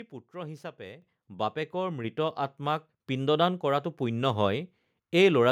পুত্ৰ হিচাবে বাপেকৰ মৃত আত্মাক পিণ্ডদান কৰাতো পুণ্য হয় এই